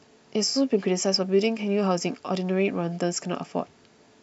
it has also been criticised for building new housing ordinary Rwandans cannot afford